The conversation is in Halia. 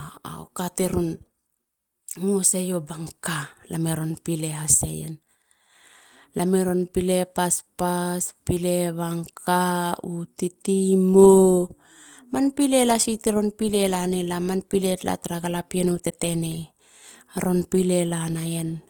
kati ron ngu haseio banka. lam i ron pilehaseien. lam i ron pile haseien. lam i ron pile paspas. pile banka. u titi mou. man pile laso tiron pile lani lam. man pile tala tara galapien u tetene tiron pile lanaien. na li ron